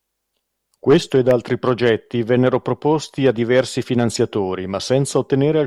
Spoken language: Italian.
Questo ed altri progetti vennero proposti a diversi finanziatori ma senza ottenere